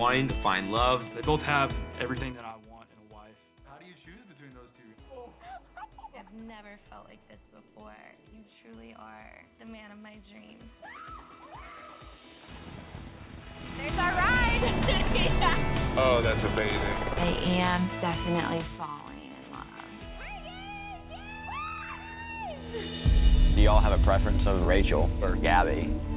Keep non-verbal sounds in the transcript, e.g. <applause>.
wanting to find love. They both have everything that I want in a wife. How do you choose between those two? Oh. <laughs> I've never felt like this before. You truly are the man of my dreams. <laughs> There's our ride. <laughs> yeah. Oh, that's amazing. I am definitely falling in love. Do y'all have a preference of Rachel or Gabby?